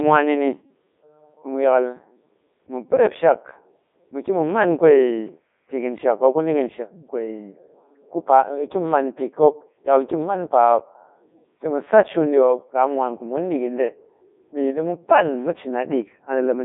mwaan ni ni, ɓe mu yakal mu pɨrep shak. Mu ki mu man kwee pikin shak mop ku nikin shak kwee ku pa, mu ki mu man pik mop. Yakal mu ki mu man paa mop. Ti mu sat shun ɗi mop kaa mwaan ku mun ɗikin nde. ɓe yi ɗimu pan mu cin a ɗik, a ni le mu